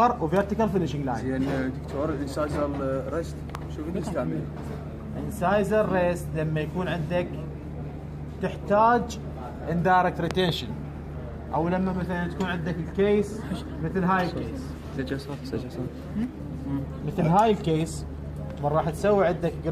وفيرتيكال فينشنج لاين زين آه، دكتور الانسايزر آه، ريست شو بدك تستعمل؟ انسايزر ريست لما يكون عندك تحتاج اندايركت ريتنشن او لما مثلا تكون عندك الكيس مثل هاي الكيس سجل صوت سجل صوت مثل هاي الكيس من راح تسوي عندك